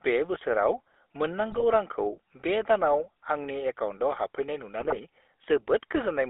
बे बोसोराव मोननांगौ रांखौ बे दानाव आंनि एकाउन्टाव हाबफैनाय नुनानै जोबोद गोजोन्नाय